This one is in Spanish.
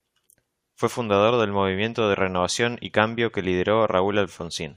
Fue fundador del Movimiento de Renovación y Cambio que lideró Raúl Alfonsín.